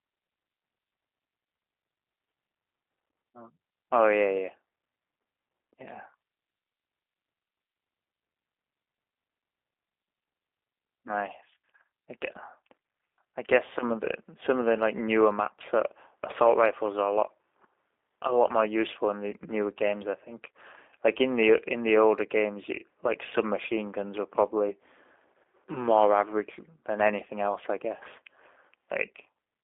Mm. Oh yeah, yeah, yeah. Nice. I get, I guess some of the some of the like newer maps that assault rifles are a lot a lot more useful in the newer games, I think. Like in the in the older games, you, like submachine guns were probably more average than anything else, I guess. Like